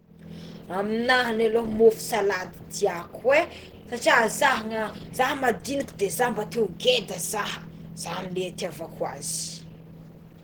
Amignahy aloha mofo salady tiàko é satria oe za naha za madinika de za mba te ho ngeda za zagny le no itiavako azy.